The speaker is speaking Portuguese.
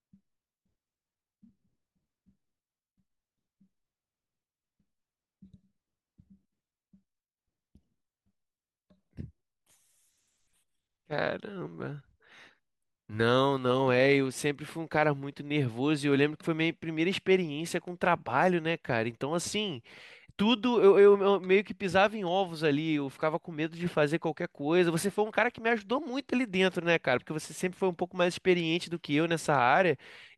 Caramba. Não, não, é. Eu sempre fui um cara muito nervoso e eu lembro que foi minha primeira experiência com trabalho, né, cara? Então, assim. Tudo, eu, eu- eu meio que pisava em ovos ali, eu ficava com medo de fazer qualquer coisa. Você foi um cara que me ajudou muito ali dentro, né, cara? Porque você sempre foi um pouco mais experiente do que eu nessa área.